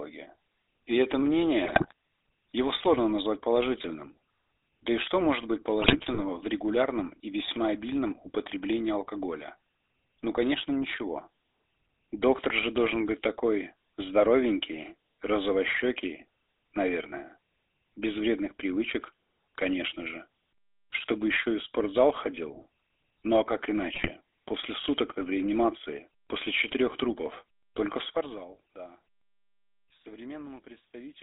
И это мнение, его сложно назвать положительным. Да и что может быть положительного в регулярном и весьма обильном употреблении алкоголя? Ну, конечно, ничего. Доктор же должен быть такой здоровенький, розовощекий, наверное, без вредных привычек – конечно же. Чтобы еще и в спортзал ходил? Ну а как иначе? После суток-то в реанимации, после четырех трупов. Только в спортзал, да. Современному представителю